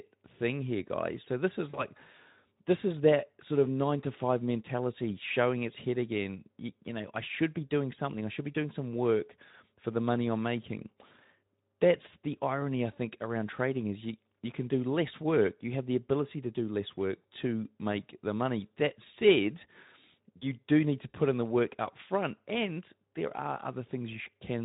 thing here, guys. So this is like this is that sort of nine to five mentality showing its head again. You, you know, I should be doing something. I should be doing some work for the money I'm making that's the irony I think around trading is you you can do less work. You have the ability to do less work to make the money. That said, you do need to put in the work up front and there are other things you can